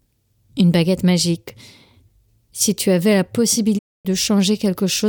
une baguette magique, si tu avais la possibilité de changer quelque chose